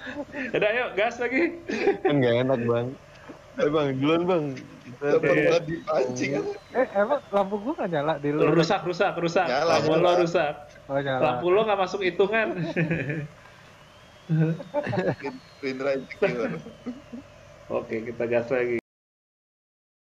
Udah ayo gas lagi. Kan enak bang. Eh bang, duluan bang. Iya. di oh. Eh emang lampu gua gak nyala di lu? Rusak rusak rusak. Nyala, lampu nyala. lo rusak. Oh, nyala. Lampu lo gak masuk hitungan. Rindra insecure. Oke, kita gas lagi.